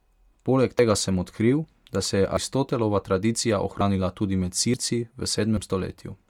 Poleg tega sem odkril, da se je Aristotelova tradicija ohranila tudi med Sirci v sedmem stoletju.